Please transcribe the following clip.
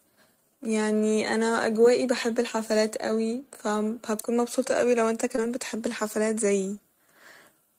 ، يعني أنا اجوائي بحب الحفلات اوي فهكون مبسوطة أوي لو انت كمان بتحب الحفلات زيي